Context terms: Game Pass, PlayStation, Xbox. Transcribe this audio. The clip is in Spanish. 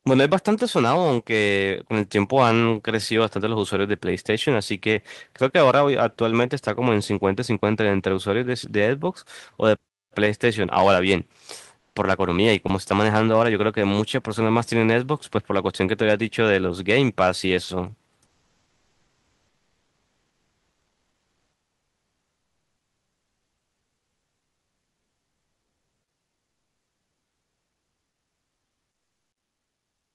bueno, es bastante sonado, aunque con el tiempo han crecido bastante los usuarios de PlayStation, así que creo que ahora hoy- actualmente está como en cincuenta-cincuenta entre usuarios de, de Xbox o de PlayStation. Ahora bien, por la economía y cómo se está manejando ahora, yo creo que muchas personas más tienen Xbox, pues por la cuestión que te había dicho de los Game Pass y eso.